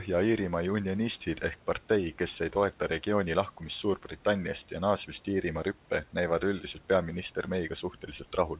Põhja-Iirimaa unionistid ehk partei, kes ei toeta regiooni lahkumist Suurbritanniast ja naasmist Iirimaa rüppe, näivad üldiselt peaminister Mayga suhteliselt rahul